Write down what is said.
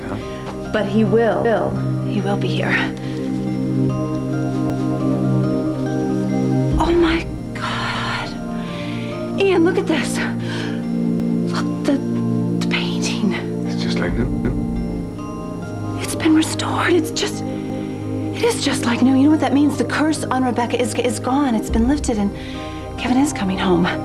huh? But he will. He will be here. Look at this. Look, the, the painting. It's just like new? It's been restored. It's just, it is just like new. You know what that means? The curse on Rebecca is gone. It's been lifted and Kevin is coming home.